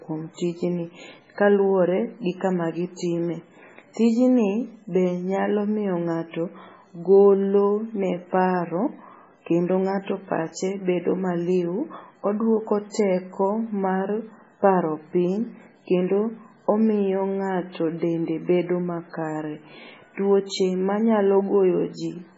kuom tijni kaluore gi kama gitime. Tijni be nyalo miyo ng'ato golone paro kendo ng'ato pache bedo maliu. Oduoko teko mar paro piny kendo omiyo ng'ato dende bedo makare. Tuoche manyalo goyo jii